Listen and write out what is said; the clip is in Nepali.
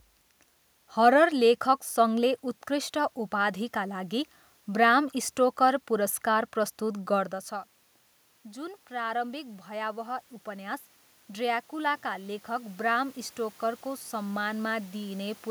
हरर लेखक सङ्घले उत्कृष्ट उपलब्धिका लागि ब्राम स्टोकर पुरस्कार प्रस्तुत गर्दछ, जुन प्रारम्भिक भयावह उपन्यास ड्र्याकुलाका लेखक ब्राम स्टोकरको सम्मानमा दिइने